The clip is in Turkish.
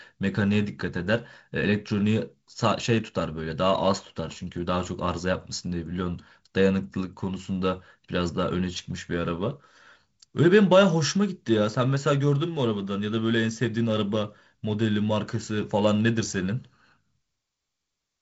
mekaniğe dikkat eder. E, Elektroniği sa- şey tutar böyle daha az tutar çünkü daha çok arıza yapmasın diye biliyorsun dayanıklılık konusunda biraz daha öne çıkmış bir araba. Öyle benim baya hoşuma gitti ya. Sen mesela gördün mü arabadan ya da böyle en sevdiğin araba modeli markası falan nedir senin?